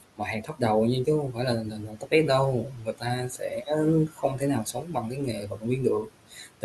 mà hàng top đầu nha chứ không phải là, là, là top S đâu người ta sẽ không thể nào sống bằng cái nghề vận động viên được nên